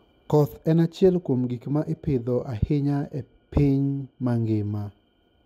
Koth en achiel kuom gik ma ipidho ahinya e piny mangima.